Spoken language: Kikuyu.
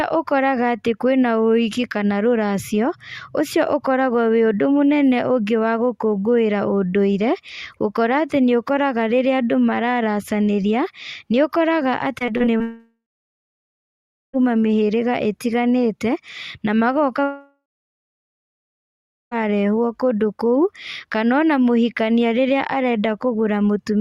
ũkoraga atĩ kwĩna ũhiki kana rũracio, ũcio ũkoragwo wĩ ũndũ ũngĩ mũnene wa gũkũngũĩra ũndũire, gũkora atĩ nĩũkoraga rĩrĩa andũ mararacanĩria, nĩũkoraga atĩ andũ kuma mĩhĩrĩga ĩtiganĩte, na magoka ũrarehwo kũndũ kũu, kanona mũhikania rĩrĩa arenda kũgũra mũtumia